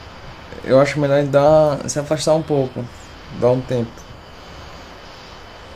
Eu acho melhor dar, se afastar um pouco. Dar um tempo.